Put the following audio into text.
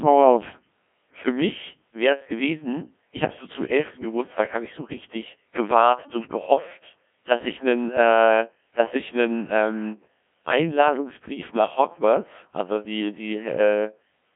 Hau raus. Für mich wäre es gewesen, ich habe so zum 11. Geburtstag, habe ich so richtig gewartet und gehofft, dass ich einen, äh, dass ich einen ähm, Einladungsbrief nach Hogwarts, also die, die, äh,